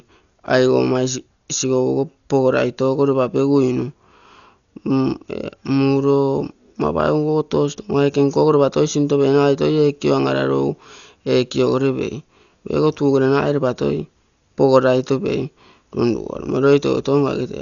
aigou ama isigou ogo pogoraitogo lopa peguinu, mm muro ama paigu tosi tounokaike ogo lopa toi sinto pei. Egu rugere nagai lopa toi pogosato pei, lunlugolumo loi toitou noke